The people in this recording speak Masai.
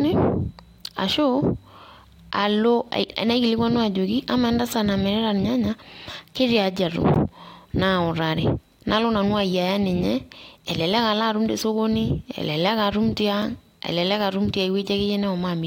ashu alo naikilikwanu ajoki, amaa entasat namirita irnyanya, ketaaji atum? Nautari. Nalo nanu ayiaya ninye, elelek alo atum tesokoni, elelek atum tiang',elelek atum tia wueji akeyie neshomo amirie